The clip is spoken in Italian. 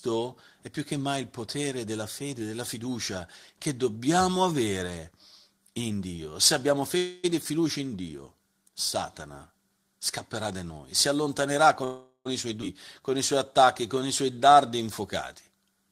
è più che mai il potere della fede, della fiducia che dobbiamo avere in Dio. Se abbiamo fede e fiducia in Dio, Satana scapperà da noi, si allontanerà con i suoi dubbi, con i suoi attacchi, con i suoi dardi infuocati.